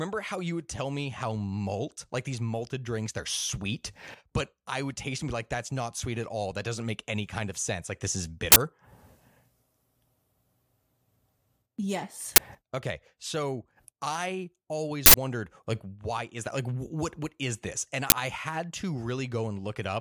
remember how you would tell me how malt, like these malted drinks, they're sweet, but I would taste and be like, that's not sweet at all. That doesn't make any kind of sense. Like, this is bitter. Yes. Okay, so I always wondered like why is that like what what is this? And I had to really go and look it up